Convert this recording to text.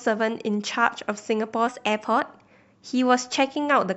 servant in charge of Singapore's airport he was checking out the